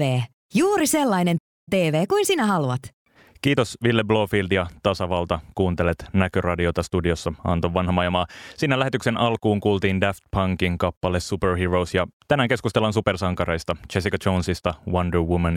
Juuri sellainen TV kuin sinä haluat. Kiitos Ville Blofield ja Tasavalta. Kuuntelet Näköradiota studiossa Anton Vanhamajamaa. Siinä lähetyksen alkuun kuultiin Daft Punkin kappale Superheroes ja tänään keskustellaan supersankareista, Jessica Jonesista, Wonder Womanista